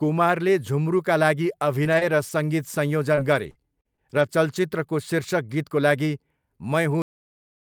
कुमारले झुम्रुका लागि अभिनय र सङ्गीत संयोजन गरे, र चलचित्रको शीर्षक गीतको लागि 'मैं हुूँ